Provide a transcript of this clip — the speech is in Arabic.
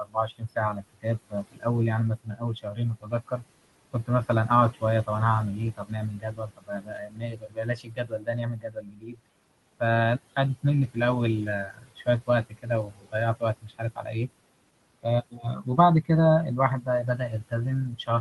24 ساعة على الكتاب ففي الأول يعني مثلا أول شهرين أتذكر كنت مثلا أقعد شوية طب أنا هعمل إيه طب نعمل جدول طب بقى- بقى- ما- بلاش الجدول ده نعمل جدول جديد فخدت مني في الأول آه، شوية وقت كده وضيعت وقت مش عارف على إيه آه، وبعد كده الواحد بقى بدأ يلتزم شهر